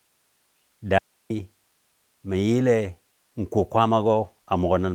mə yɨle ko kwaammagɔ a mʊgɔ nəl